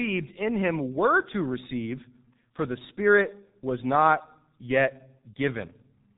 believed in him were to receive, for the Spirit was not yet given,